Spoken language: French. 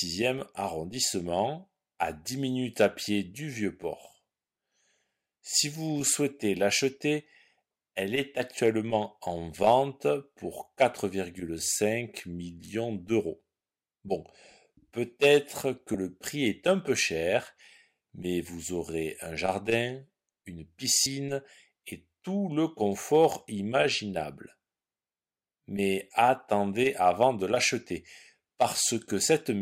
6e arrondissement, à 10 minutes à pied du Vieux-Port. Si vous souhaitez l'acheter, elle est actuellement en vente pour 4,5 millions d'euros. Bon, peut-être que le prix est un peu cher, mais vous aurez un jardin, une piscine et tout le confort imaginable. Mais attendez avant de l'acheter parce que cette